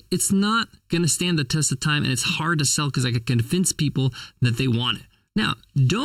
it's not going to stand the test of time and it's hard to sell because I can convince people that they want it. Now, don't